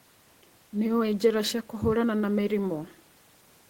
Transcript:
Nĩũĩ njĩra cia kũhũrana na mĩrimũ.